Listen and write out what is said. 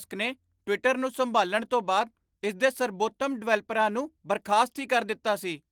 Musk ਨੇ Twitter ਨੂੰ ਸੰਭਾਲਣ ਤੋਂ ਬਾਅਦ ਇਸ ਦੇ ਸਰਬੋਤਮ ਡਿਵੈਲਪਰਾਂ ਨੂੰ ਬਰਖ਼ਾਸਤ ਹੀ ਕਰ ਦਿੱਤਾ ਸੀ।